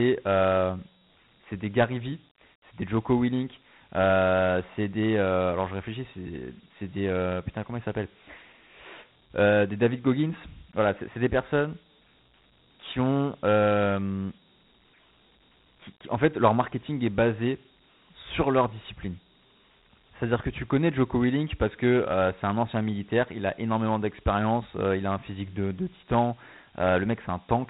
euh, des Gary V, c'est des Joko Willink, euh, c'est des. Euh, alors je réfléchis, c'est des. Euh, putain, comment ils s'appellent Des David Goggins. Voilà, c'est des personnes qui ont. Qui, en fait, leur marketing est basé sur leur discipline. C'est-à-dire que tu connais Joko Willink parce que c'est un ancien militaire, il a énormément d'expérience, il a un physique de, de titan, le mec c'est un tank.